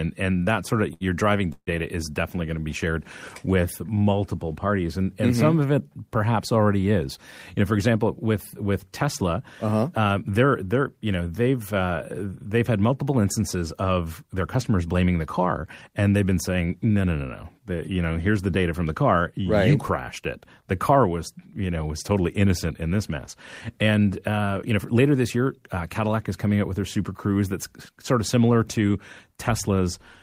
And and that sort of your driving data is definitely going to be shared with multiple parties, and, and mm-hmm. some of it perhaps already is. You know, for example, with with Tesla, uh-huh. uh, they're they're you know they've uh, they've had multiple instances of their customers blaming the car, and they've been saying, no no no no, the you know here's the data from the car right. you crashed it the car was you know was totally innocent in this mess and uh, you know later this year uh, cadillac is coming out with their super cruise that's sort of similar to tesla's